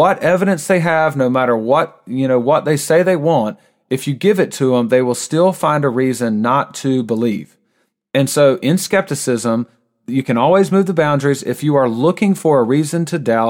evidence they have no matter what you know what they say they want if you give it to them they will still find a reason not to believe and so in skepticism you can always move the boundaries if you are looking for a reason to doubt